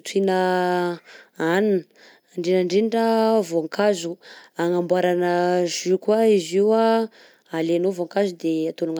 hitrotriana hanina indrindrandrindra voankazo, hagnamboaragna jus koa izy io anh, alainao voankazo de ataonao